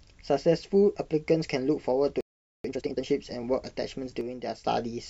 successful applicants can look forward to interesting internships and work attachments during their studies